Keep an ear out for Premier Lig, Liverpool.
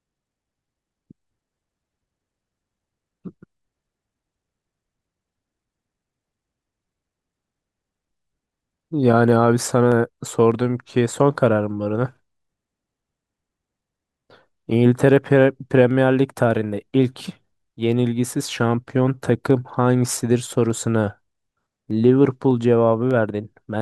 Yani abi sana sordum ki son kararım var ona. İngiltere Pre- Premier Lig tarihinde ilk yenilgisiz şampiyon takım hangisidir sorusuna Liverpool cevabı verdin. Ben